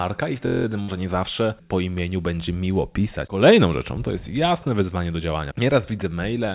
marka i wtedy może nie zawsze po imieniu będzie miło pisać. Kolejną rzeczą to jest jasne wezwanie do działania. Nieraz widzę maile